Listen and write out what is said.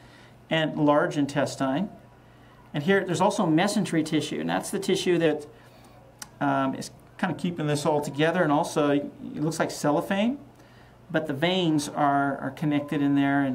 and large intestine. And here, there's also mesentery tissue, and that's the tissue that um, is kind of keeping this all together, and also it looks like cellophane, but the veins are, are connected in there and,